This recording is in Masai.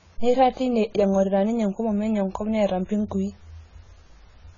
Neirag teine ing'orita ninye enkomom enye enkop neeta mpingui